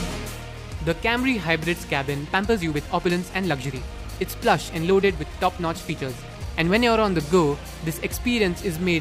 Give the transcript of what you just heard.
The Camry Hybrid's cabin pampers you with opulence and luxury. It's plush and loaded with top-notch features. And when you're on the go, this experience is made